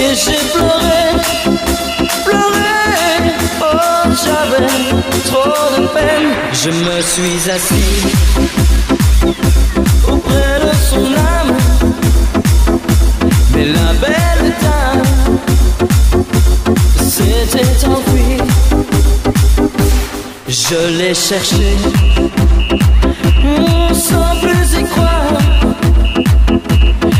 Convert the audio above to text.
j'ai pleuré, pleuré. Oh, j'avais trop de peine. Je me suis assis auprès de son âme. Mais la belle dame s'était enfuie. Je l'ai cherché, sans plus y croire